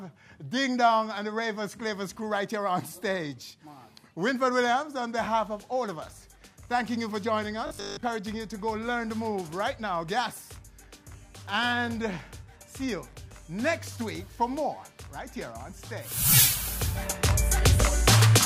Ding Dong and the Ravers Clavers crew right here on stage. Winford Williams, on behalf of all of us, thanking you for joining us and encouraging you to go learn the move right now. Yes. And see you next week for more right here on stage.